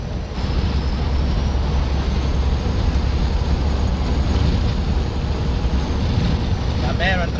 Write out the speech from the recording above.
Ya mero